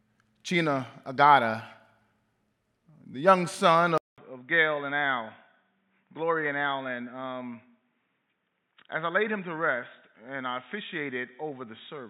Chena Agata, the young son of, of Gail and Al, Gloria and Al, and um, as I laid him to rest and I officiated over the